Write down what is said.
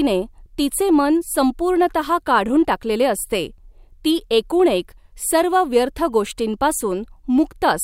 तिचे मन संपूर्णतः काढून टाकलेले असते ती एकूणएक सर्व व्यर्थ गोष्टींपासून मुक्त